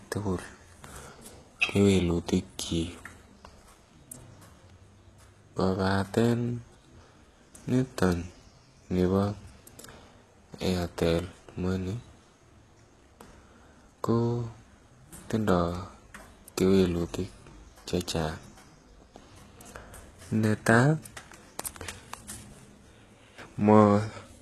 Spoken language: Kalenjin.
tugul kewelutik koboto niton nibo airtel money kotindoi kewelutik Che Chang netai